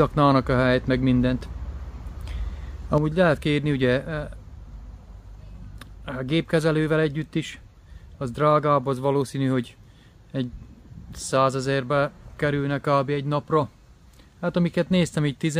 vizaknának a helyet, meg mindent. Amúgy lehet kérni ugye eh, a gépkezelővel együtt is, az drágább, az valószínű, hogy egy százezerbe kerülne kb. egy napra. Hát amiket néztem, így